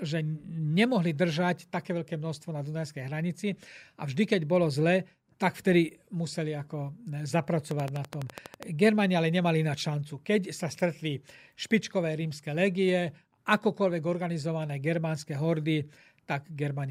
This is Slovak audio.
že nemohli držať také veľké množstvo na Dunajskej hranici a vždy, keď bolo zle, tak vtedy museli ako e, zapracovať na tom. Germáni ale nemali na šancu. Keď sa stretli špičkové rímske legie, akokoľvek organizované germánske hordy, tak Germáni